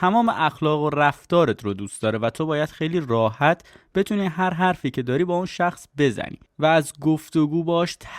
تمام اخلاق و رفتارت رو دوست داره و تو باید خیلی راحت بتونی هر حرفی که داری با اون شخص بزنی و از گفتگو باش